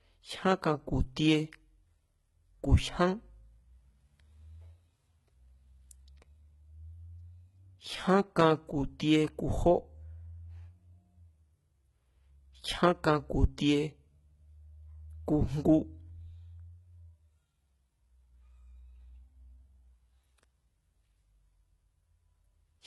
jyán kan ku̱ ti̱e̱ ku̱ jyán, jyán kan ku̱ tie ku̱ jó, jyán kan ku̱ tie ku̱ jngu,